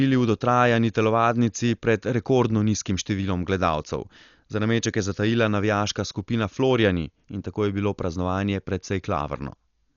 v dotrajani telovadnici pred rekordno nizkim številom gledalcev, za nameček je zatajila navijaška skupina Florijani in tako je bilo praznovanje precej klavrno.